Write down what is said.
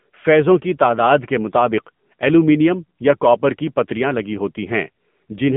فیزوں کی تعداد کے مطابق ایلومینیم یا کاپر کی پتریاں لگی هوتی هیں، جنهیں